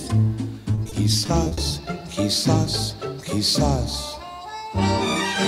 quizás, quizás, quizás.